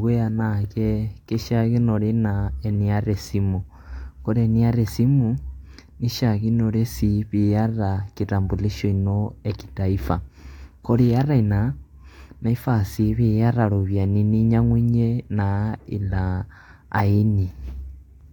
dukuya naake kishaakinore naa eniyata esimu, kore eniyata esimu nishaakinore sii piyata kitambulisho [s] ino kitaifa, kore iyata ina na ifaa sii piiyata iropiai ninyang'unye na aini.